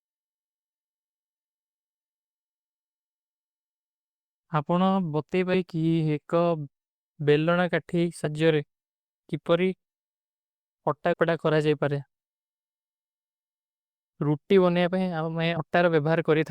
ଆପନା ବତେ ହୈ କି ଏକ ବେଲନା କଥୀ ସହାଜର କିପରୀ ଅଟା ଚେପଡା କରା ଜାଈ ପାରେ। ରୂଟ୍ଟୀ ବନିଯା ପାହିଂ ଆମେଂ ଅଟାର ଵେଭାର କରୀ